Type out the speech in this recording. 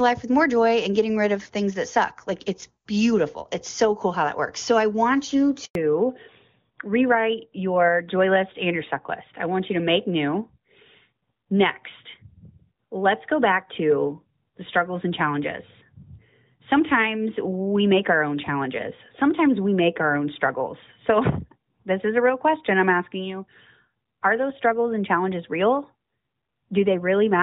life with more joy and getting rid of things that suck. Like it's beautiful. It's so cool how that works. So I want you to rewrite your joy list and your suck list. I want you to make new. Next, let's go back to the struggles and challenges. Sometimes we make our own challenges. Sometimes we make our own struggles. So this is a real question I'm asking you. Are those struggles and challenges real? Do they really